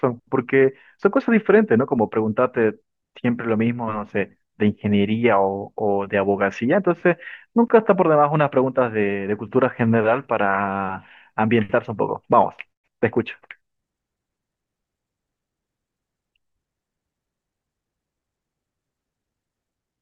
razón, porque son cosas diferentes, ¿no? Como preguntarte siempre lo mismo, no sé, de ingeniería o, o de abogacía. Entonces, nunca está por demás unas preguntas de, de cultura general para ambientarse un poco. Vamos, te escucho.